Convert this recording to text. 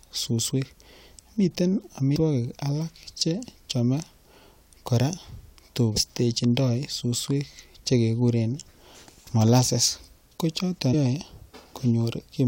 suswek. Miten omitwokik alak che chome koraa tuga ketestechindo suswek che keguren mollases ko choton yoe konyor